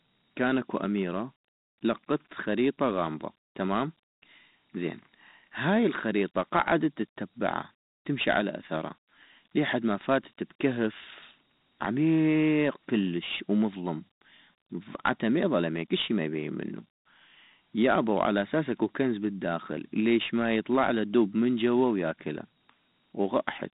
كان اكو اميرة لقت خريطة غامضة ، تمام، زين ، هاي الخريطة قعدت تتبعا تمشي على اثرا ،لي حد ما فانت بكهف عمييق كلش ومظلم عتمي ظلمي كشي ما يبين منو، يابا وعلى أساس اكو كنز بالداخل ، ليش ما يطلعلا دب من جوا وياكلا ، وغاحت